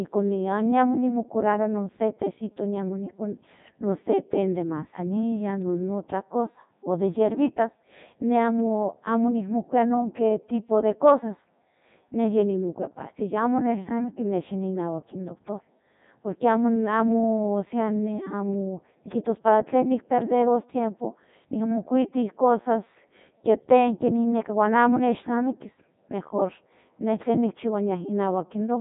koni amo machilia ni se ftesito amo nikoni non se te de mansanilla o de otra cosa o de hierbitas ine amo mokuia ninke tipos tipos de cosas ine monomukuia pastillas yi amo nishnamiki pues ni yia inahuaak in doctor por que in amo nikijtos para que perderos tiempo nimokuiti cosas que re huan niki cosas huan amo nishnamikis mejor ine tlen nikchihuas ni yia inahuak in